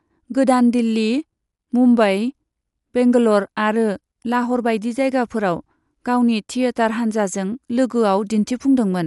गोदान दिल्ली, मुम्बाई, बैंगलोर आरो लाहौर बायदि जायगाफोराव गावनि थियेटार हानजाजों लोगोआव दिन्थिफुंदोंमोन।